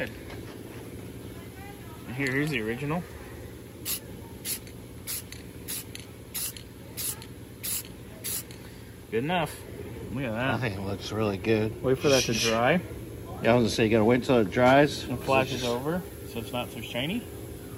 And here is the original. Good enough. Look at that. I think it looks really good. Wait for that to dry. Yeah, I was gonna say you gotta wait until it dries. And flashes so over, so it's not so shiny.